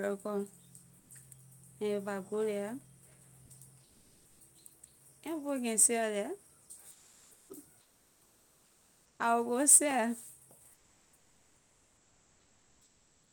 america and if I go the people can sell the I will go sell